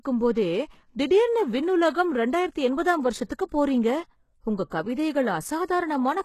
இருக்கும்போதே திடீர்னு விண்ணுலகம், ரெண்டாயிரத்து எண்பதாம் வருஷத்துக்கு போறீங்க. உங்க கவிதைகள் அசாதாரணமான